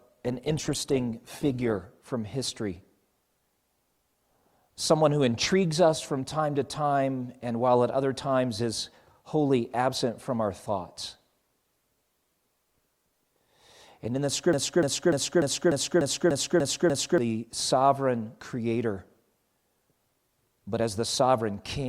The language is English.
an interesting figure from history. Someone who intrigues us from time to time, and while at other times is wholly absent from our thoughts. And in the scriptures the sovereign creator, but as the sovereign king.